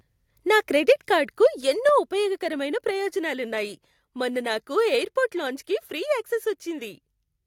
నా క్రెడిట్ కార్డ్కు ఎన్నో ఉపయోగకరమైన ప్రయోజనాలున్నాయి. మొన్న నాకు ఎయిర్పోర్ట్ లాంజ్కి ఫ్రీ యాక్సెస్ వచ్చింది.